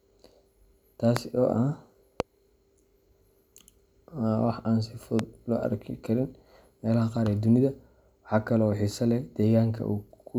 ah wax aan si fudud loo arki karin meelaha qaar ee dunida. Waxaa kale oo xiiso leh deegaanka uu ku